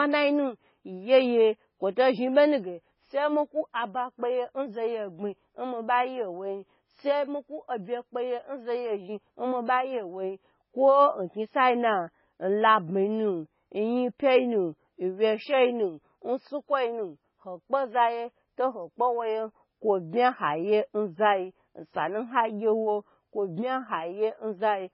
manayi nu yeye kwo ho zhi obonu ge siye mika aba kpeyi n zeye gbi nma ba yi nwoi sai mika abye kpayi n mi ba yi nwoyin kwo nkni sayi na kwon n labmi nyipyi nu, nwesheyin nsukwoyin okpe zaye toho kpe zayen kwo bmi haye zayi osanu ha gye wo, kwo bmi hayi a yi